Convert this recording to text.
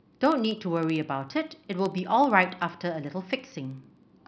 don't need to worry about it it will be alright after a little fixing